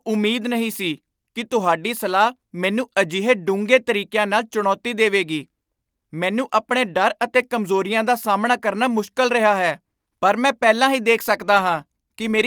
ਉਮੀਦ ਨਹੀਂ ਸੀ ਕਿ ਤੁਹਾਡੀ ਸਲਾਹ ਮੈਨੂੰ ਅਜਿਹੇ ਡੂੰਘੇ ਤਰੀਕਿਆਂ ਨਾਲ ਚੁਣੌਤੀ ਦੇਵੇਗੀ! ਮੈਨੂੰ ਆਪਣੇ ਡਰ ਅਤੇ ਕਮਜ਼ੋਰੀਆਂ ਦਾ ਸਾਹਮਣਾ ਕਰਨਾ ਮੁਸ਼ਕਲ ਰਿਹਾ ਹੈ, ਪਰ ਮੈਂ ਪਹਿਲਾਂ ਹੀ ਦੇਖ ਸਕਦਾ ਹਾਂ ਕਿ ਮੇਰੀ